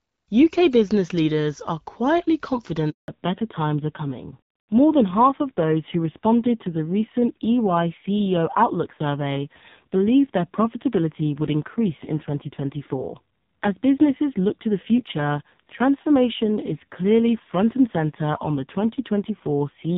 UK business leaders are quietly confident that better times are coming. More than half of those who responded to the recent EY CEO Outlook survey believe their profitability would increase in 2024. As businesses look to the future, transformation is clearly front and centre on the 2024 CEO